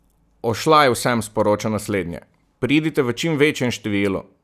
Ošlaj vsem sporoča naslednje: "Pridite v čim večjem številu.